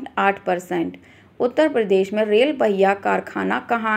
आठ परसेंट उत्तर प्रदेश में रेल पहिया कारखाना कहाँ